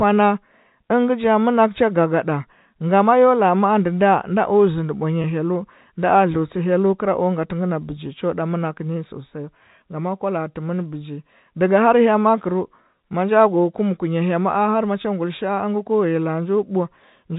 fa na ɚnja manakɚu cha gagaɗa ngama yo lao ma. a ndɚ da na o ȝtndi bwanyar heyllu nda a dleulse kera o gatɚ nghe na begi o na manakɚu ntnyi sosai kwa tɚ mɚn bɚji daga har hya makɚrau ma ja go kumku nyu hya ma. a har madia guilishare ma. a ko nghea la. a njo ɓu